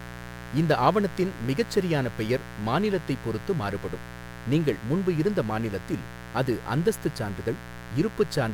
இந்த ஆவணத்தின் மிகச்சரியான பெயர் மாநிலத்தைப் பொறுத்து மாறுபடும், நீங்கள் முன்பு இருந்த மாநிலத்தில் அது அந்தஸ்துச் சான்றிதழ், இருப்புச்